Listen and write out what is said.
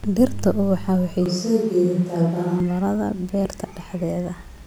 Dhirta ubaxa waxay soo jiidataa balanbalada beerta dhexdeeda.